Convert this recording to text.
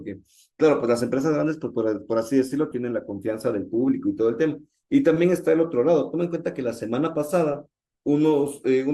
porque claro, pues las empresas grandes, pues por, por así decirlo, tienen la confianza del público y todo el tema. Y también está el otro lado. Toma en cuenta que la semana pasada, unos, eh, un